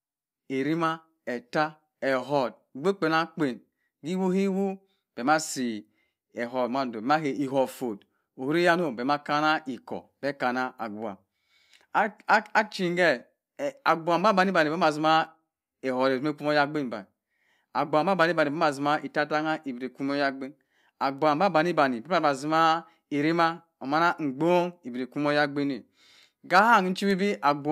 errima, etta, ehot obgh kanan kpa hiwu-hian asi ehot fott ohowri yan no bẹ amma kanna echor be akanna arowa a chin ke abgubha mu vani vani amma sima ehat oko ma oyadik abguba mana atzima erima, ebọng abira aku ma oyabik nwa-a ka ham inni chiwi be abgubha